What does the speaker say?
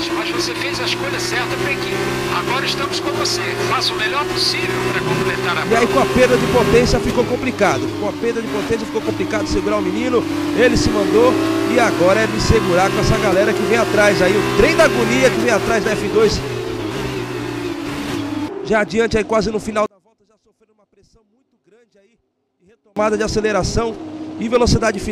mas você fez a escolha certa para a equipe. Agora estamos com você. Faça o melhor possível para completar a E aí com a perda de potência ficou complicado. Com a perda de potência ficou complicado segurar o menino. Ele se mandou e agora é me segurar com essa galera que vem atrás aí. O trem da agonia que vem atrás da F2 já adiante aí quase no final da volta, já sofrendo uma pressão muito grande aí e retomada de aceleração e velocidade